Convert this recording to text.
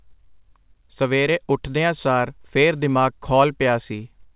ਸਵੇਰੇ ਉਠਦਿਆਂ ਸਾਰ ਫੇਰ ਦਿਮਾਗ ਖੌਲ ਪਿਆ ਸੀ.